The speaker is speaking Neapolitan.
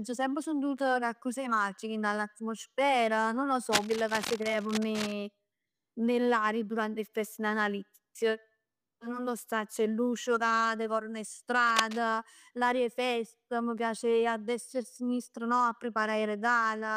semp sentut coccos 'e magico dint 'a l'atmosfera, non lo so. Chell ca s' crea p' me nell'aria durant 'e fest natalizie. Nun 'o sacc, 'e luci ca decoran 'e strad, l'aria 'e fest. Mi piace e ji a destra e sinistr no? A preparà 'e regal.